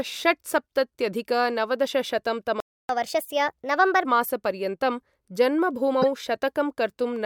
षट्सप्तत्यधिक नवदशशतं तमवर्षस्य नवम्बर् मासपर्यन्तं जन्मभूमौ शतकं कर्तुं